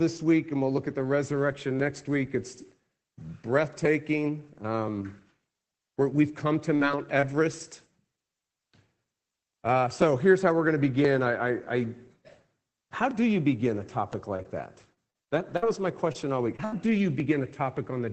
this week, and we'll look at the resurrection next week. It's breathtaking. Um, we've come to Mount Everest. Uh, so here's how we're going to begin. I, I, I, how do you begin a topic like that? That, that was my question all week. How do you begin a topic on the death